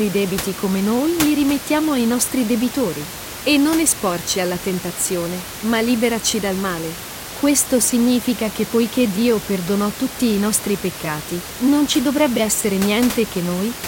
debiti come noi li rimettiamo ai nostri debitori. E non esporci alla tentazione, ma liberaci dal male. Questo significa che poiché Dio perdonò tutti i nostri peccati, non ci dovrebbe essere niente che noi,